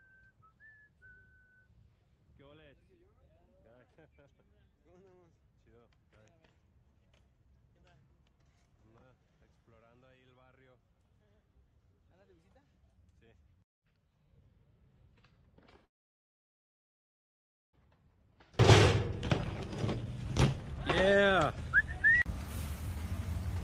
¿Qué oles? ¿Cómo andamos? Chido. ¿Qué tal? Anda explorando ahí el barrio. ¿Andas de visita? Sí. Yeah.